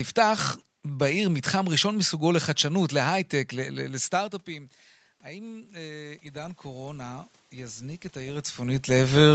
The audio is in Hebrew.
נפתח בעיר מתחם ראשון מסוגו לחדשנות, להייטק, לסטארט-אפים. האם אה, עידן קורונה יזניק את העיר הצפונית לעבר